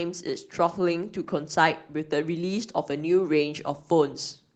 its throttling to coincide with the released of a new range of phones